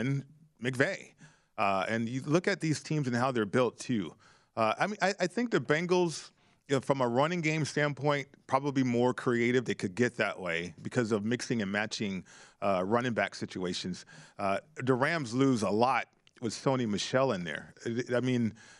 been McVay. Uh, and you look at these teams and how they're built too. Uh, I mean, I, I, think the Bengals, you know, from a running game standpoint, probably more creative. They could get that way because of mixing and matching uh, running back situations. Uh, the Rams lose a lot with Sony Michel in there. I mean